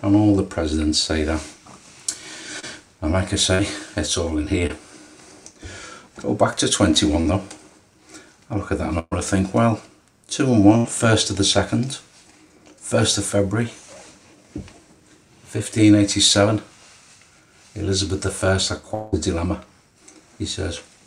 And all the presidents say that. And like I say, it's all in here. Go back to 21 though. I look at that number, I think, well, two and First of the second, first of February, 1587, Elizabeth I had quite a dilemma. He says,